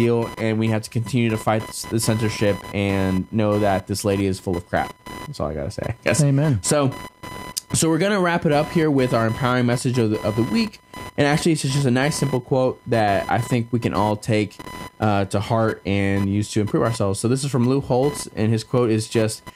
deal, and we have to continue to fight the censorship and know that this lady is full of crap. That's all I gotta say. Amen. So, so we're gonna wrap it up here with our empowering message of the, of the week. And actually, it's just a nice, simple quote that I think we can all take uh, to heart and use to improve ourselves. So this is from Lou Holtz, and his quote is just,